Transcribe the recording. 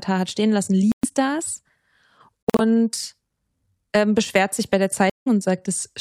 Altar hat stehen lassen, liest das und ähm, beschwert sich bei der Zeitung und sagt, das